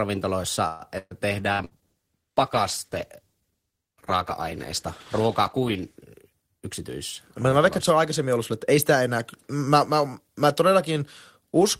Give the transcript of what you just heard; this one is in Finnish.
ketjuravintoloissa, että tehdään pakaste raaka-aineista ruokaa kuin yksityis. Mä, mä veikkaan, että se on aikaisemmin ollut sulle, että ei sitä enää. Mä, mä, mä todellakin uskon